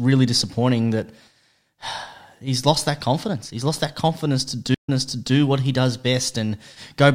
really disappointing that he's lost that confidence. He's lost that confidence to do what he does best and go